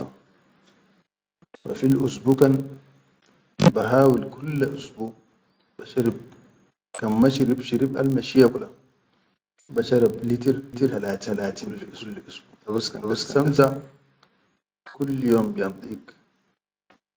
wa fil usbu kan bahawil kulla isbu basharab kan ma shirib shirib akme shiya kula, basharab litir talatin fi kulli usbu, dabas kan gassamta kulli yom biyandik